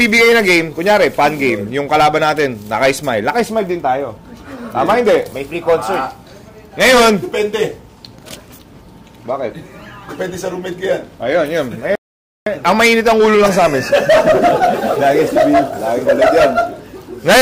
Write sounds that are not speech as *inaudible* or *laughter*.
ibibigay na game, kunyari, fan game, yung kalaban natin, naka-smile. Naka-smile din tayo. Tama hindi? May free concert. Ngayon. Depende. Bakit? Depende sa roommate ko yan. Ayun, yun. Ay, eh, ang mainit ang ulo lang sa amin. *laughs* Lagi si Bill. Lagi galit yan. Ngayon,